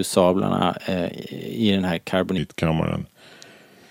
ljussablarna eh, i den här karbonitkammaren.